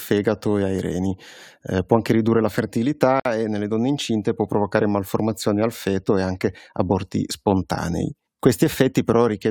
fegato e ai reni. Eh, può anche ridurre la fertilità e nelle donne incinte può provocare malformazioni al feto e anche aborti spontanei. Questi effetti però richiedono